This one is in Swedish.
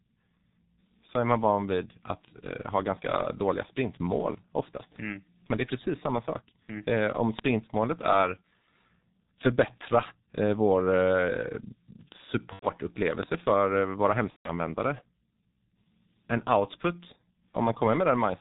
så är man van vid att eh, ha ganska dåliga sprintmål oftast. Mm. Men det är precis samma sak. Mm. om sprintmålet är förbättra eh, vår eh, supportupplevelse för eh, våra hemsidanvändare. En output, om man kommer med den